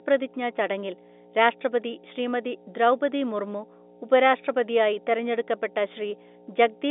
സത്യപ്രതിജ്ഞാ ചടങ്ങിൽ, രാഷ്ട്രപതി ശ്രീമതി ദ്രൗപദി മുർമു, ഉപരാഷ്ട്രപതിയായി തെരെഞ്ഞെടുക്കപ്പെട്ട ശ്രീ ജഗ്ദീപ്